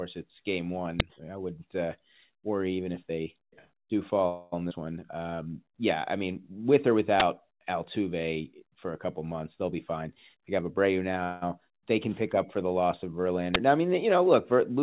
course, it's game one. I wouldn't uh, worry even if they do fall in this one. Um, yeah, I mean, with or without Altuve for a couple months, they'll be fine. They have Abreu now. They can pick up for the loss of Verlander. Now, I mean, you know, look, Ver,